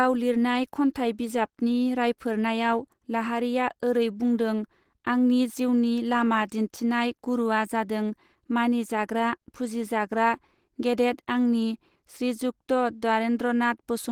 गाव लिरनाय खन्थाइ बिजाब नि रायफोर नायाबव लाहारीया ओरै बुंदौं आंनि जीउनि लामा दिन्थिनाय गुरूवा जादों मानिजाग्रा फुजिजाग्रा गेदेद आंनि श्रीयुक्त दुारेन्द्रनाथ